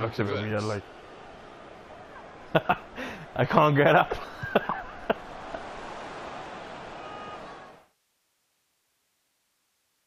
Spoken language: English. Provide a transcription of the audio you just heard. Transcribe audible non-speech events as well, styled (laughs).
looks a bit weird. Like (laughs) I can't get up. (laughs)